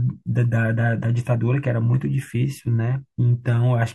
da, da, da da ditadura, que era muito difícil, né? Então, eu acho